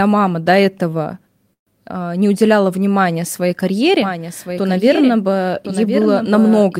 мама до этого а, не уделяла внимания своей карьере, то, наверное, бы ей было намного тяжелее.